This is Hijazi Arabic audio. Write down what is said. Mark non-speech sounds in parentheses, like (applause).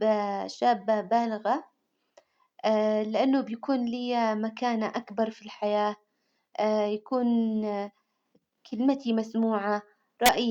شابة بالغة (hesitation) لإنه بيكون لي مكانة أكبر في الحياة (hesitation) يكون (hesitation) كلمتي مسموعة، رأيي